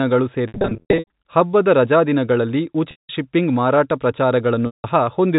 ದಿನಗಳು ಸೇರಿದಂತೆ ಹಬ್ಬದ ರಜಾದಿನಗಳಲ್ಲಿ ಉಚಿತ ಶಿಪ್ಪಿಂಗ್ ಮಾರಾಟ ಪ್ರಚಾರಗಳನ್ನು ಸಹ